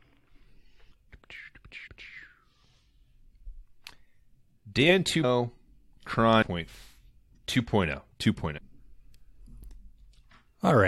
Dan 2.0, Kron 2.0, 2.0, 2.0. All right,